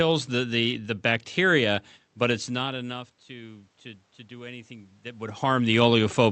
kills the, the, the bacteria, but it's not enough to, to to do anything that would harm the oleophobic